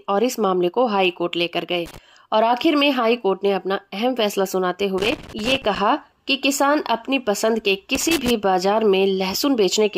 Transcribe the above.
और इस मामले को हाई कोर्ट लेकर गए और आखिर में हाई कोर्ट ने अपना अहम फैसला सुनाते हुए ये कहा कि किसान अपनी पसंद के किसी भी बाजार में लहसुन बेचने